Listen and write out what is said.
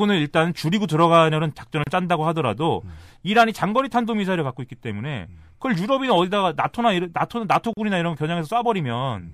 일단 줄이고 들어가려는 작전을 짠다고 하더라도 음. 이란이 장거리 탄도 미사일을 갖고 있기 때문에 음. 그걸 유럽이나 어디다가 나토나 나토 나토군이나 이런 겨냥해서 쏴버리면 음.